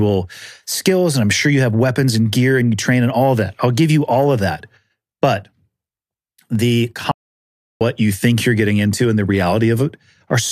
skills, and I'm sure you have weapons and gear and you train and all that. I'll give you all of that. But the concept what you think you're getting into and the reality of it are